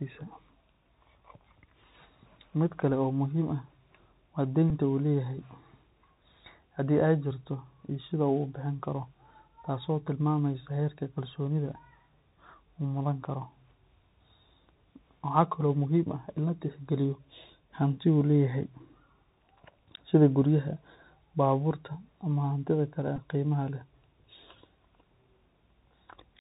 Mid kale oo muhiim ah waa deynta uu leeyahay, hadii ay jirto, iyo sida uu u bixin karo, taasoo tilmaamaysa heerka kalsoonida uu mudan karo. Waxa kale oo muhiim ah in la tixgeliyo hanti uu leeyahay sida guryaha, baabuurta ama hantida kale ee qiimaha leh,